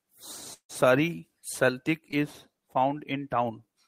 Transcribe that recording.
Sari Saltik is found in town.